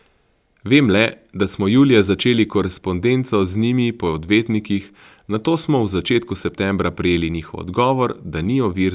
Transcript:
Vem le, da smo julija začeli korespondenco z njimi po odvetnikih, nato pa smo v začetku septembra prejeli njihov odgovor, da ni ovir